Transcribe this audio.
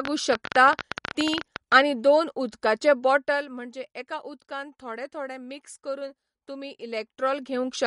लागूं शकता तीं आनी दोन उदकाचे बॉटल म्हणजे एका उदकान थोडें थोडें मिक्स करून तुमी इलॅक्ट्रॉल घेवंक